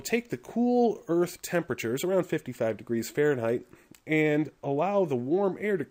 take the cool Earth temperatures, around 55 degrees Fahrenheit, and allow the warm air to